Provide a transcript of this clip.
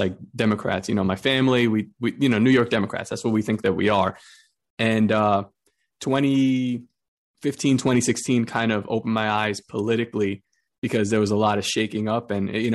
like Democrats, you know, my family, we, we, you know, New York Democrats, that's what we think that we are. And uh, 2015, 2016 kind of opened my eyes politically because there was a lot of shaking up and, eh, you